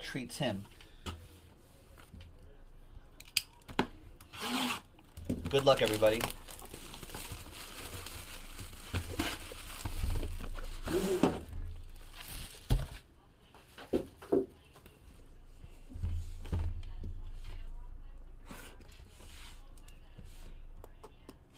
treats him. Good luck, everybody. Mm -hmm.